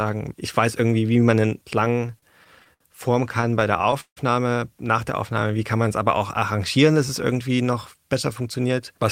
sagen, ich weiß irgendwie, wie man einen Klang formen kann bei der Aufnahme, nach der Aufnahme, wie kann man es aber auch arrangieren, dass es irgendwie noch besser funktioniert. Was